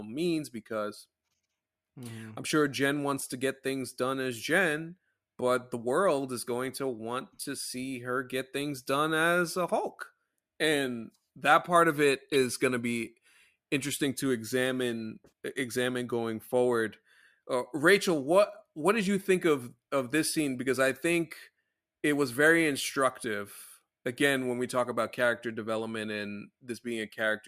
means because mm-hmm. I'm sure Jen wants to get things done as Jen, but the world is going to want to see her get things done as a Hulk. And that part of it is going to be interesting to examine examine going forward. Uh, Rachel, what what did you think of of this scene? Because I think it was very instructive. Again, when we talk about character development and this being a character